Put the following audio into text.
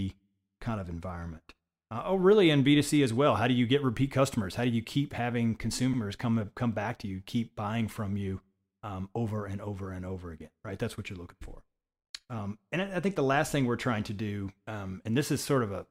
kind of environment. Uh, oh, really? And B2C as well. How do you get repeat customers? How do you keep having consumers come come back to you, keep buying from you um, over and over and over again, right? That's what you're looking for. Um, and I, think the last thing we're trying to do, um, and this is sort of a,